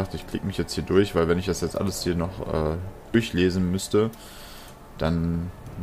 ich klicke mich jetzt hier durch, weil wenn ich das jetzt alles hier noch äh, durchlesen müsste, dann